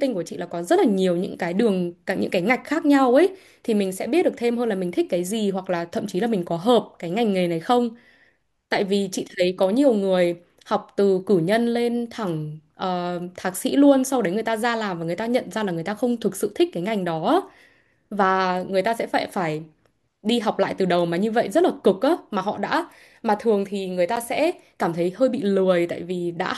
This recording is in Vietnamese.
của chị là có rất là nhiều những cái đường cả những cái ngạch khác nhau ấy thì mình sẽ biết được thêm hơn là mình thích cái gì hoặc là thậm chí là mình có hợp cái ngành nghề này không. Tại vì chị thấy có nhiều người học từ cử nhân lên thẳng ờ, thạc sĩ luôn, sau đấy người ta ra làm và người ta nhận ra là người ta không thực sự thích cái ngành đó và người ta sẽ phải phải đi học lại từ đầu mà như vậy rất là cực á mà họ đã mà thường thì người ta sẽ cảm thấy hơi bị lười tại vì đã